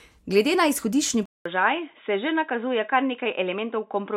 Glede na izhodiščni položaj se že nakazuje kar nekaj elementov